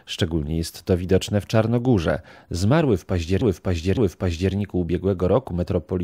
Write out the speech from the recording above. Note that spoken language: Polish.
Szczególnie jest to widoczne w Czarnogórze. Zmarły w październiku ubiegłego roku metropolita